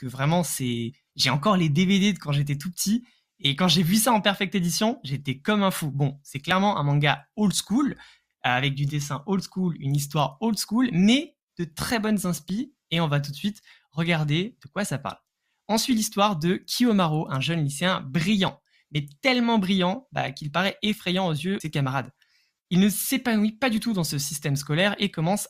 que vraiment, c'est j'ai encore les DVD de quand j'étais tout petit et quand j'ai vu ça en perfecte édition, j'étais comme un fou. Bon, c'est clairement un manga old school avec du dessin old school, une histoire old school, mais de très bonnes inspi, et on va tout de suite Regardez de quoi ça parle. On suit l'histoire de Kiyomaro, un jeune lycéen brillant, mais tellement brillant bah, qu'il paraît effrayant aux yeux de ses camarades. Il ne s'épanouit pas du tout dans ce système scolaire et commence